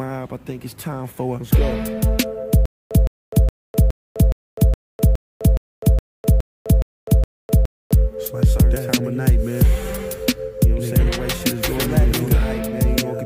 mob. I think it's time for us. Go. It's like certain that, time of night, man. You know what I'm saying? The way shit is going, man. You man. You know,